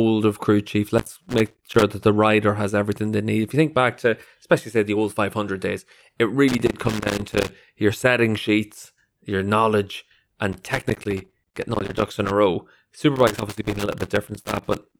mold of crew chief. Let's make sure that the rider has everything they need. If you think back to, especially say the old 500 days, it really did come down to your setting sheets, your knowledge, and technically getting all your ducks in a row. Superbike's obviously been a little bit different to that, but